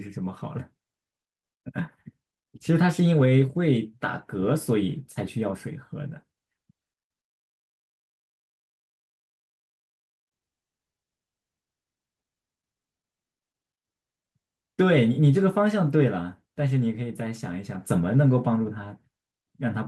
示什么好了。其实他是因为会打嗝，所以才去要水喝的。对你，你这个方向对了，但是你可以再想一想，怎么能够帮助他让他